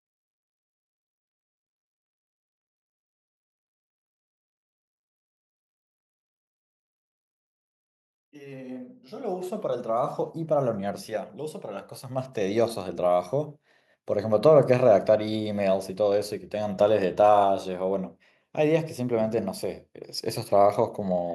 Eh, yo lo uso para el trabajo y para la universidad. Lo uso para las cosas más tediosas del trabajo. Por ejemplo, todo lo que es redactar emails y todo eso y que tengan tales detalles o bueno, hay días que simplemente, no sé, es- esos trabajos como